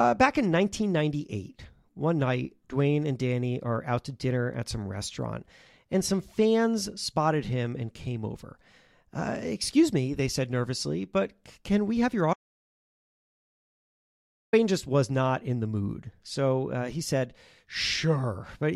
uh, back in 1998, one night, Dwayne and Danny are out to dinner at some restaurant, and some fans spotted him and came over. Uh, Excuse me, they said nervously, but can we have your Dwayne just was not in the mood. So uh, he said, sure. But,